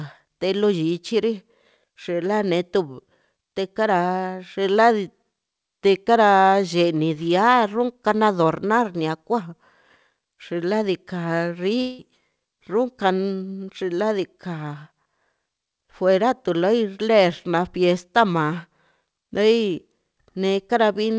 te lo llichiri xinla netob tekarax xinla te kara te nillial adornar niakwa xinladika rri rukan xinladika fuera to lei lex na fiesta ma loi nekara bin